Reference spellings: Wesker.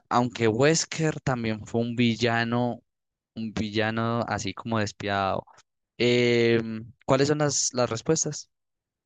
aunque Wesker también fue un villano, un villano así como despiadado. Em, ¿cuáles son las, las respuestas?